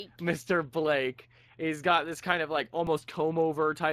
Mr. Blake. He's got this kind of like almost comb over type